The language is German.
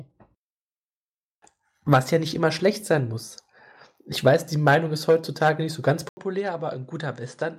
Was ja nicht immer schlecht sein muss. Ich weiß, die Meinung ist heutzutage nicht so ganz populär, aber ein guter Western